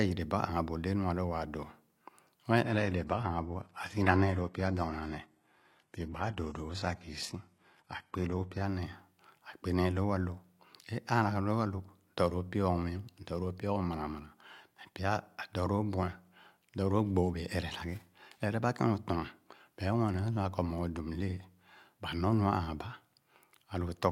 yerebà naa bu le nu alō waa dóó. Wɛn ere yerebà āān bu’a, bu’a, ā iba nee lōō pya dɔɔna nej, bi gbaa dōō dō wò-sah kiisi. Akpè lóó pya néé, ākpè nee lóó a’lō. Ā ààra lō o’lo dɔ lóó pya nwii, dɔ lóó pya o’mana mana nehpya, ā dɔ lōō bueh, dɔ lōō gbo o’bēē ere na ghe. ɛrɛba kēn o’tɔɔn bae mueh sna kɔ meh o’dum lee. Ba’e nɔ nu a’ āān ba, alō o’ tɔghe